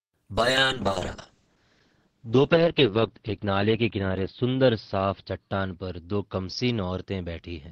बयान बारह दोपहर के वक्त एक नाले के किनारे सुंदर साफ चट्टान पर दो कमसीन औरतें बैठी हैं